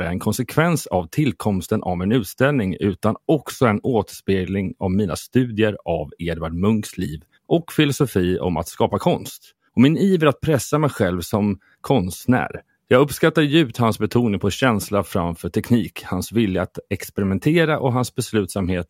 är en konsekvens av tillkomsten av en utställning utan också en återspegling av mina studier av Edvard Munchs liv och filosofi om att skapa konst. Och min iver att pressa mig själv som konstnär. Jag uppskattar djupt hans betoning på känsla framför teknik, hans vilja att experimentera och hans beslutsamhet